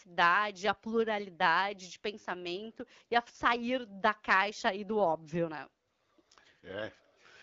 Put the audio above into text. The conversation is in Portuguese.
diversidade, a pluralidade de pensamento e a sair da caixa e do óbvio, né? É,